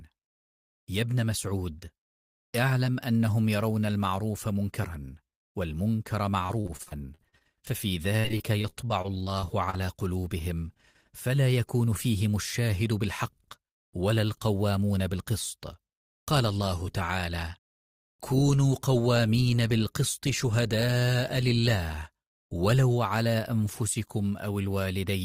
يا ابن مسعود اعلم أنهم يرون المعروف منكرا والمنكر معروفا ففي ذلك يطبع الله على قلوبهم فلا يكون فيهم الشاهد بالحق ولا القوامون بالقسط قال الله تعالى كونوا قوامين بالقسط شهداء لله ولو على انفسكم او الوالدين